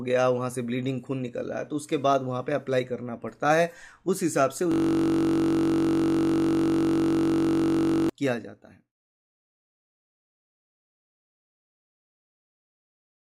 गया वहाँ से ब्लीडिंग खून निकल रहा है तो उसके बाद वहाँ पे अप्लाई करना पड़ता है उस हिसाब से उस किया जाता है